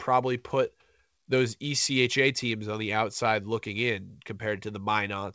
probably put those ECHA teams on the outside looking in compared to the Minots